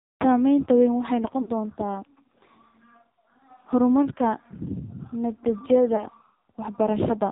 Saamaynta weyn waxay noqon doontaa horumarinta natiijooyinka waxbarashada.